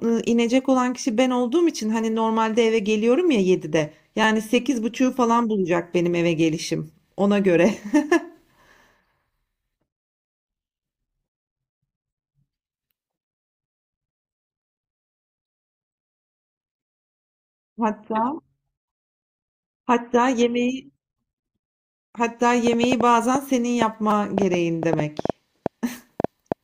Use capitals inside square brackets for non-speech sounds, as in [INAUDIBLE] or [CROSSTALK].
e, inecek olan kişi ben olduğum için hani normalde eve geliyorum ya 7'de. Yani sekiz buçuğu falan bulacak benim eve gelişim. Ona göre. [LAUGHS] Hatta hatta yemeği hatta yemeği bazen senin yapma gereğin demek.